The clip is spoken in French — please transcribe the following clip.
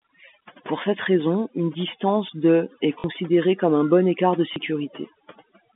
Pour cette raison, une distance de est considérée comme un bon écart de sécurité.